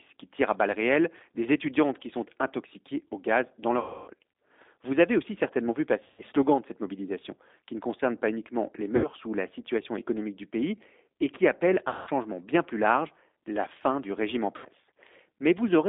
qui tire à balles réelles, des étudiantes qui sont intoxiquées au gaz dans leur Vous avez aussi certainement vu passer slogans de cette mobilisation, qui ne concernent pas uniquement les mœurs ou la situation économique du pays, et qui appelle à changement bien plus large, la fin du régime en place. Mais vous aurez